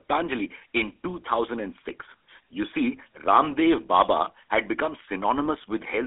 Patanjali in 2006. You see, Ramdev Baba had become synonymous with health